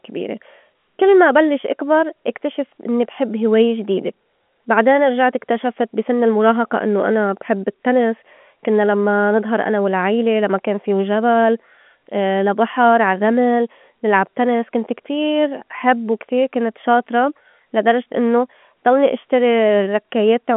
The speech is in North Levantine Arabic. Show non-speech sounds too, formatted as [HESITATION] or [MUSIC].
وكبيرة. كل ما بلّش أكبر اكتشف إنّي بحب هواية جديدة. بعدين رجعت اكتشفت بي سن المُراهقة إنّو أنا بحب التّنس. كنّا لمّا نضهر أنا والعيلة لمّا كان في جبل [HESITATION] لا بحر عال رّمل نلعب تنس، كنت كتير حب وكتير كنت شاطرة لا درجة إنّو دلني اشتري الركّيات